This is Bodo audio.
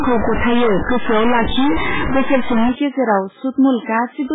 गथायो गोसोआव लाखि बोसोरसेनि गेजेराव सुत मुल गासिबो